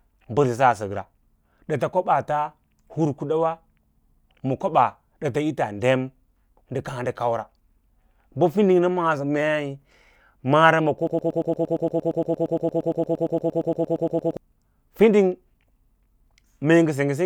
wibasasa a sakra dats kobaa ta hur kada a m. kobaa dats ils dem nda kasn nda kaura usu nina na ma’asa mei mara ma kobora finding mee ngan sengge